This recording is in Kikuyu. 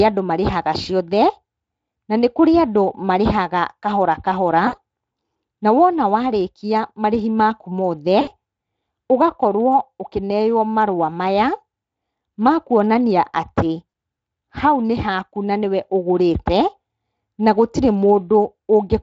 andũ marĩhaga ciothe na nĩ kũrĩ andũ marĩhaga kahora kahora. Na wona warĩkia marĩhi maku mothe, ũgakorwo ũkĩneywo marũa maya ma kuonania atĩ hau nĩ haku na nĩ we ũgũrĩte na gũtirĩ mũndũ